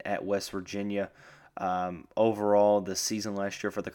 at West Virginia. Um, overall, the season last year for the